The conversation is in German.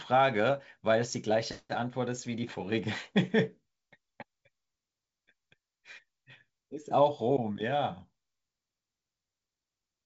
Frage, weil es die gleiche Antwort ist wie die vorige. Ist auch Rom, ja.